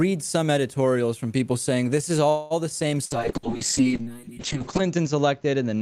read some editorials from people saying this is all the same cycle. We see 92 Clintons elected and then